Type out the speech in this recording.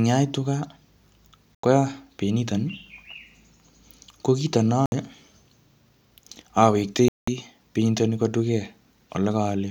eng yaitu gaa, koya penyitoni. Ko kito ne ayae, awektoi penyitoni kwo duket ole kaale.